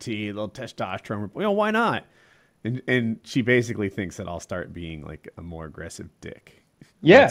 a little testosterone. You know, why not? And and she basically thinks that I'll start being like a more aggressive dick. Yeah, that's